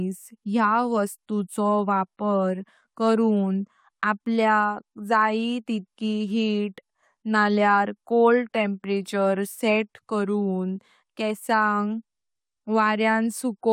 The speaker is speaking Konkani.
या वस्तूचो वापर करून अपल्याक जयी तितकी हीट नल्यार कोल्द टेम्परेचर सेट करून केसांग वार्यां सुकव